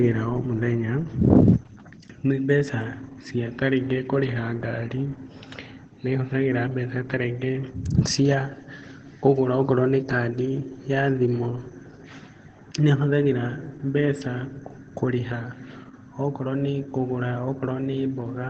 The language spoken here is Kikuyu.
hũthagĩra o mũthenya, nĩ mbeca cia ta rĩngĩ kũrĩha ngari. Nĩ hũthagĩra mbeca ta rĩngĩ cia kũgũra o koruo nĩ kandi ya thimũ. Nĩ hũthagĩra mbeca, kũrĩha, o korũo nĩ kũgũra, o korũo nĩ mboga